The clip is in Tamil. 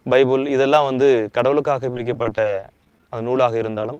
பைபிள் இதெல்லாம் வந்து கடவுளுக்காக பிடிக்கப்பட்ட அந்த நூலாக இருந்தாலும்